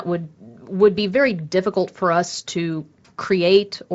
would would be very difficult for us to create or